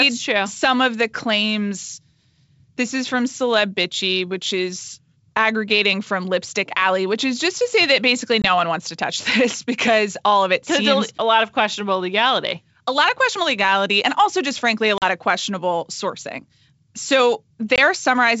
some of the claims. This is from Celebitchy, which is aggregating from Lipstick Alley, which is just to say that basically no one wants to touch this because all of it seems a lot of questionable legality a lot of questionable legality and also just frankly a lot of questionable sourcing. So they're summarizing